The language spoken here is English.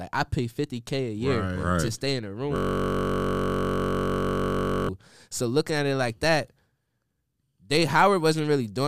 Like I pay fifty k a year right, to stay in a room So looking at it like that, they Howard wasn't really doing.